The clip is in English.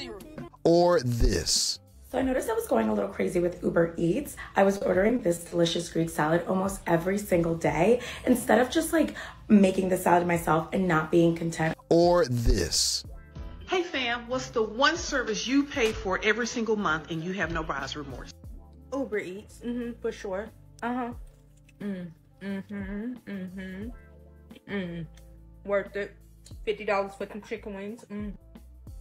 zero. Or this. So I noticed I was going a little crazy with Uber Eats. I was ordering this delicious Greek salad almost every single day instead of just like making the salad myself and not being content. Or this. Hey fam, what's the one service you pay for every single month and you have no buyer's remorse? Uber Eats, mm-hmm, for sure. Uh huh. Mm. Mm-hmm. Mm-hmm. Mm. Worth it. Fifty dollars for some chicken wings. Mm.